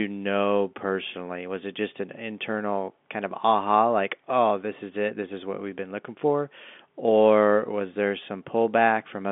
know personally? Was it just an internal kind of aha, like, oh, this is it, this is what we've been looking for? Or was there some pullback from